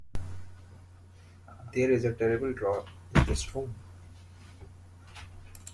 There is a terrible draught in this room